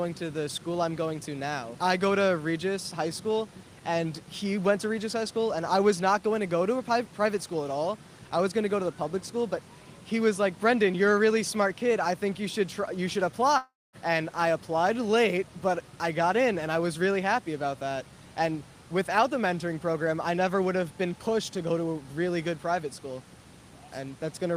going to the school I'm going to now. I go to Regis High School and he went to Regis High School and I was not going to go to a pri private school at all. I was going to go to the public school but he was like, Brendan, you're a really smart kid. I think you should try, you should apply. And I applied late, but I got in, and I was really happy about that. And without the mentoring program, I never would have been pushed to go to a really good private school. And that's going to